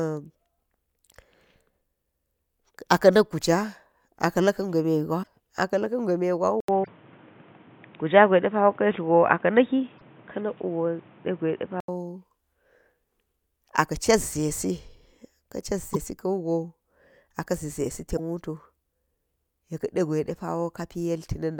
ka̱ na̱ guja, a ka̱ la̱ka̱n gweme gwa, a ka̱ la̱ ka̱n gweme gwa wugo guja gwe de pawo ka hetl wu go yek de gwedepa wo a ka̱ chet ze si ka chet ze si ka̱ wugo a ka̱ zi ze si ten wutu uyek de gwe de paw okapi yelti nị